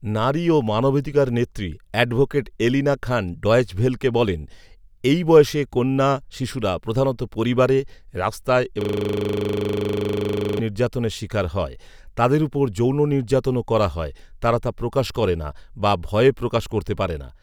নারী ও মানবাধিকার নেত্রী অ্যাডভোকেট এলিনা খান ডয়চে ভেলকে বলেন, ‘‘এই বয়সের কন্যা শিশুরা প্রধানত পরিবারে, রাস্তায় নির্যাতনের শিকার হয়৷ তাদের ওপর যৌন নির্যাতনও করা হয়৷ তারা তা প্রকাশ করেনা৷ বা ভয়ে প্রকাশ করতে পারেনা৷''